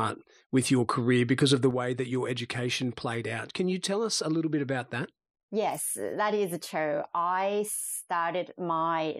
with your career because of the way that your education played out. Can you tell us a little bit about that? Yes, that is true. I started my